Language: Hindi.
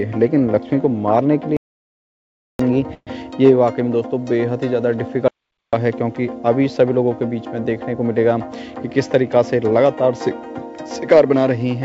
लेकिन लक्ष्मी को मारने के लिए रचेंगी ये वाकई में दोस्तों बेहद ही ज़्यादा डिफ़िकल्ट है क्योंकि अभी सभी लोगों के बीच में देखने को मिलेगा कि किस तरीका से लगातार से शिकार बना रही हैं